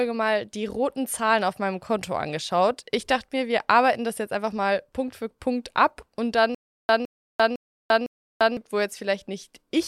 mal die roten Zahlen auf meinem Konto angeschaut. Ich dachte mir, wir arbeiten das jetzt einfach mal Punkt für Punkt ab und dann gibt, wo jetzt vielleicht nicht ich